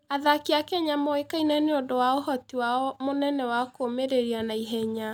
Athaki a Kenya moĩkaine nĩ ũndũ wa ũhoti wao mũnene wa kũũmĩrĩria na ihenya.